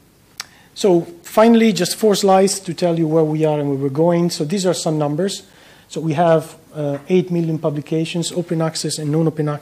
So finally, just four slides to tell you where we are and where we're going. So these are some numbers. So we have uh, 8 million publications, open access and non-open